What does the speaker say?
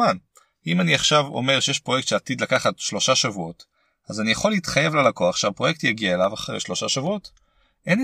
זמן. אם אני עכשיו אומר שיש פרויקט שעתיד לקחת שלושה שבועות, אז אני יכול להתחייב ללקוח שהפרויקט יגיע אליו אחרי שלושה שבועות. אין